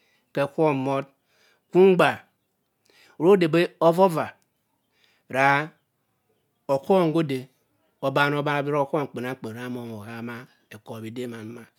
ke ekhommott mgba ra odebi ovva ovaa ra okhom go ode obama obana bi okhom kpenamkpen ra moh omor ohama ekobi dema nduma,